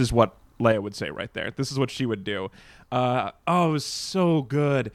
is what Leia would say right there. This is what she would do." Uh, oh, it was so good,